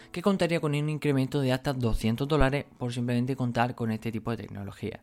que contaría con un incremento de hasta 200 dólares por simplemente contar con este tipo de tecnología.